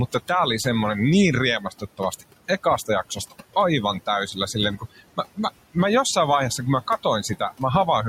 Mutta tää oli semmoinen niin riemastuttavasti ekasta jaksosta aivan täysillä. Silleen, niin kuin, mä, mä, mä, jossain vaiheessa, kun mä katoin sitä, mä havahduin